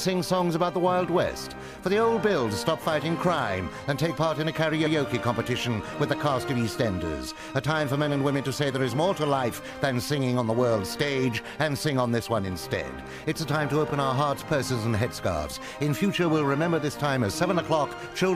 sing songs about the Wild West. For the old Bill to stop fighting crime and take part in a karaoke competition with the cast of EastEnders. A time for men and women to say there is more to life than singing on the world stage and sing on this one instead. It's a time to open our hearts, purses, and headscarves. In future, we'll remember this time as 7 o'clock, Children